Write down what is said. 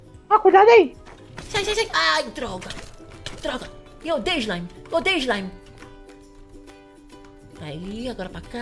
Ah, cuidado aí. Sai, sai, sai. Ai, droga. Droga. Eu odeio slime. Eu odeio slime. Aí, agora pra